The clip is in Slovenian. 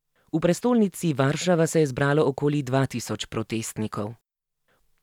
V prestolnici Varšava se je zbralo okoli dva tisoč protestnikov.